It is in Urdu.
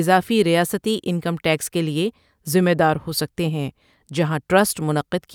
اضافی ریاستی انکم ٹیکس کے لیے ذمہ دار ہو سکتے ہیں جہاں ٹرسٹ منعقد